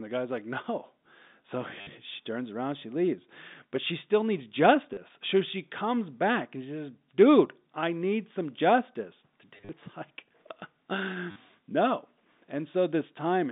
the guy's like, No. So she turns around, she leaves, but she still needs justice. So she comes back and she says, Dude, I need some justice. The dude's like, No. And so this time